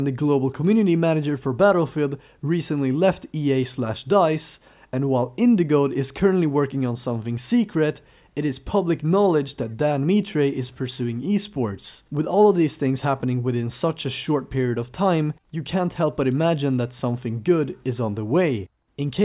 the global community manager for Battlefield recently left EA slash DICE, and while Indigo is currently working on something secret, it is public knowledge that Dan Mitre is pursuing esports. With all of these things happening within such a short period of time, you can't help but imagine that something good is on the way. In